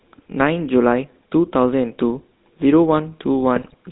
nine July two thousand and two Zero one two one Zero